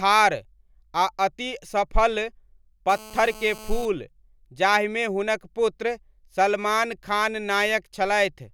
'मझधार' आ अति सफल 'पत्थर के फूल' जाहिमे हुनक पुत्र सलमान खान नायक छलथि।